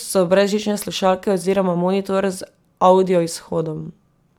so brezžične slušalke oziroma monitor z avdioizhodom.